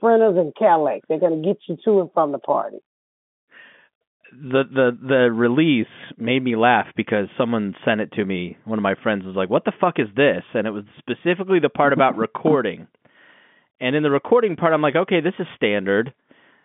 sprinters and Cadillacs. They're gonna get you to and from the party. The the the release made me laugh because someone sent it to me. One of my friends was like, "What the fuck is this?" And it was specifically the part about recording. And in the recording part, I'm like, "Okay, this is standard."